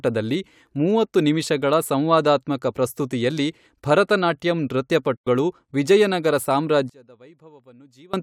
ಹಿನ್ನೋಟದಲ್ಲಿ ಮೂವತ್ತು ನಿಮಿಷಗಳ ಸಂವಾದಾತ್ಮಕ ಪ್ರಸ್ತುತಿಯಲ್ಲಿ, ಭರತನಾಟ್ಯಂ ನೃತ್ಯಪಟುಗಳು ವಿಜಯನಗರ ಸಾಮ್ರಾಜ್ಯದ ವೈಭವವನ್ನು